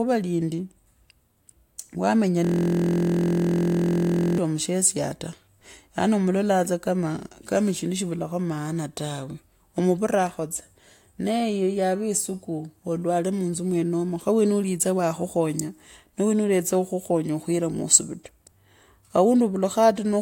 lindi wamenya soo mushena ta, yaani omulalaa tsa kama eshindi shivalakho emaana tawe, umavuraakho tsa nee yawa isiku olwale munzu mwenomo, kha ni wina witsa wakhukhonya noo wina wetsa khukhonya khuire mwosivito aundu ovulakho ata